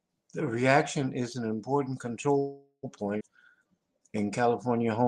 The reaction is an important control point in Ca